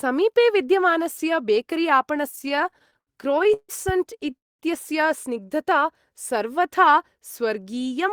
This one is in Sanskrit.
समीपे विद्यमानस्य बेकरीआपणस्य क्रोयिसन्ट् इत्यस्य स्निग्धता सर्वथा स्वर्गीयमानन्दं